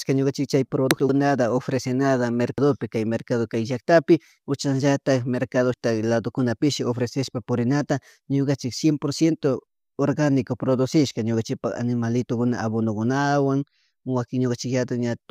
ñukanchik chay producto kunata ofrecenata mercadope kay mercado llaktapi u chashnallatak mercado shukta ladokunapishi ofreceshpa purinata ñukachik cien porciento organico produsishka ñukachipak animalitukuna abonokunawan wakin ñukanchiklatik